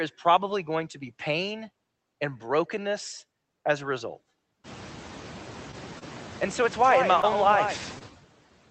is probably going to be pain and brokenness as a result. And so it's why in my own life,